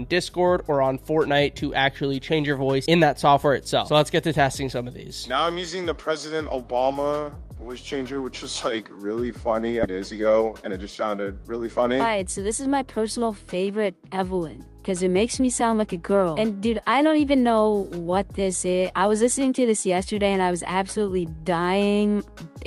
Discord or on Fortnite to actually change your voice in that software itself. So let's get to testing some of these. Now I'm using the President Obama voice changer, which was like really funny. I days ago and it just sounded really funny. All right, so this is my personal favorite Evelyn because it makes me sound like a girl. And dude, I don't even know what this is. I was listening to this yesterday and I was absolutely dying.